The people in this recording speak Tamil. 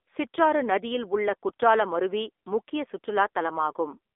சிற்றாறு நதியில் உள்ள குற்றாலம் அருவி முக்கிய சுற்றுலாத் தலமாகும்.